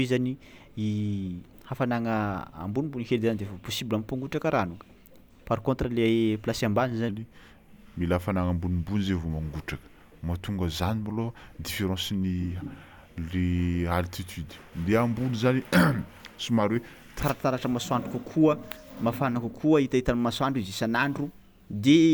zany hafanagna ambonimbony hely zany de possible hampangotraka rano par contre le plasy ambany zany mila hafanagna ambonimbony zay vao mangrotraka, mahatonga zany mbalôha différence-n'ny le altitude le ambony zany somary hoe tarataratra masoandro kokoa, mafana kokoa, hitahitan'ny masoandro izy isan'andro de